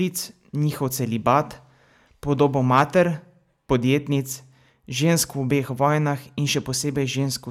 njihov celibat, podobo mater, podjetnic, žensk v obeh vojnah in še posebej žensk